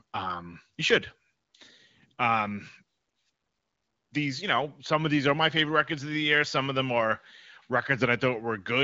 um, you should. Um, these, you know, some of these are my favorite records of the year. Some of them are records that I thought were good,